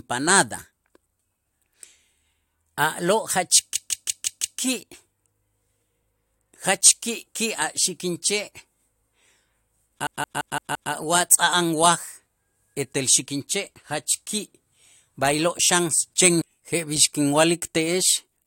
empanada, a'lo' jach ki' jach ki' ki' a' xikinche' a' watz'a'an waj etel xikinche' jach ki', b'aylo' xan chen jeb'ix kinwa'lik te'ex